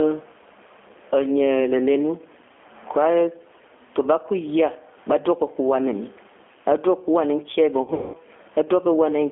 a̱nyyi alele nu uu a, un ba ku yya ba drok a un won a̱mi ba drok a ku wan a̱n kyyaii bu ahwan ba rok a won an